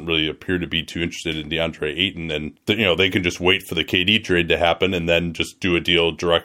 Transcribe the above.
really appear to be too interested in DeAndre Ayton, and the, you know they can just wait for the KD trade to happen and then just do a deal directly